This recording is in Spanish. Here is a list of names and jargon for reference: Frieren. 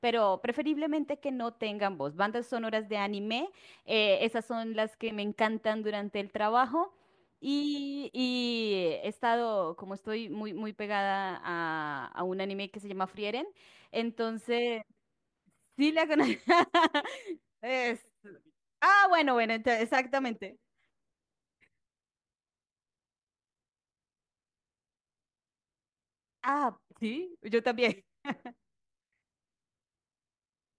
pero preferiblemente que no tengan voz. Bandas sonoras de anime, eh, esas son las que me encantan durante el trabajo. Y, y he estado, como estoy muy, muy pegada a, a un anime que se llama Frieren, entonces sí la conozco. Es- Ah, bueno, bueno, ento- exactamente. Ah, sí, yo también.